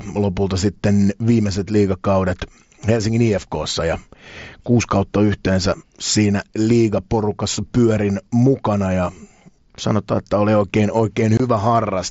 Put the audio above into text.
lopulta sitten viimeiset liigakaudet Helsingin IFKssa. Ja kuusi kautta yhteensä siinä liigaporukassa pyörin mukana ja sanotaan, että oli oikein, oikein hyvä harrastus.